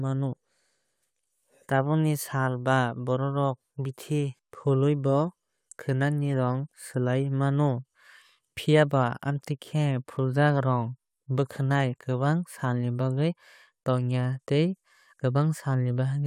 mano. Tabuk ni sal o ba borok rok bithi fului bo khwnai ni rong slai mano. Phiaba amotuikhe fuljak rong bwkhwnai kwbang sal ni bagwui tong ya tei kwbang sal ni bagwui